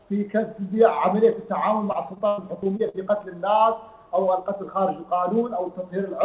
في عمليه التعامل مع السلطات الحكوميه في قتل الناس او القتل خارج القانون او التطهير العرقي